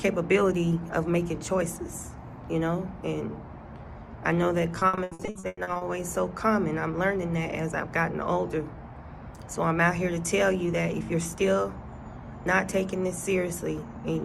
capability of making choices, you know? And I know that common sense ain't always so common. I'm learning that as I've gotten older. So I'm out here to tell you that if you're still not taking this seriously, and